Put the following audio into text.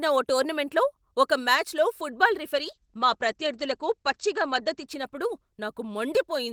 ఓ టోర్నమెంట్లో ఒక మాచ్లో ఫుట్బాల్ రిఫరీ మా ప్రత్యర్థులకు పచ్చిగా మద్దతిచ్చినప్పుడు నాకు మండిపోయింది.